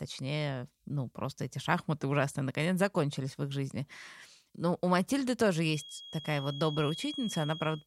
точнее, ну, просто эти шахматы ужасные наконец закончились в их жизни. Ну, у Матильды тоже есть такая вот добрая учительница. Она, правда,